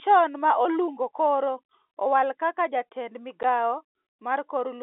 chon ma Olungo koro owal kaka jatend migao mar kor